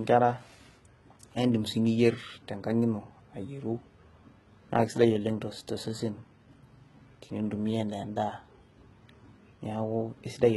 nkera. naa idim sii niyier tenkang ino naa kisidai oleng tosesen tenintumia anaa edaa. neku isidai